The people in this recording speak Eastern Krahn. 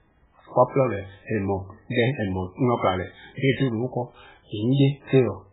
Problem :eh no-a deh :eh no-a worn :kma deh dha 'bluhba: :daa ken 'on 'ye-a eh 'o,